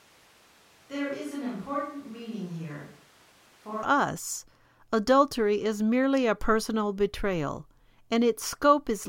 There is an important meaning here. For us, adultery is merely a personal betrayal, and its scope is